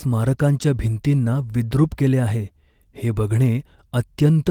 स्मारकांच्या भिंतींना विद्रूप केले आहे हे बघणे अत्यंत